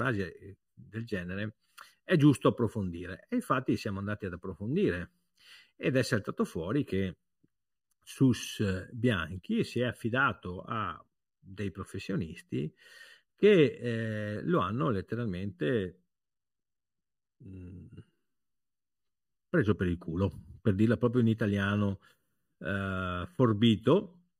frasi eh, del genere, è giusto approfondire. E infatti siamo andati ad approfondire ed è saltato fuori che Sus Bianchi si è affidato a dei professionisti che eh, lo hanno letteralmente... Mh, mm, preso per il culo, per dirla proprio in italiano eh, forbito,